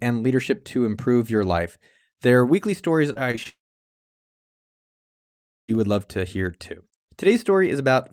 and leadership to improve your life. They're weekly stories I share you would love to hear too. Today's story is about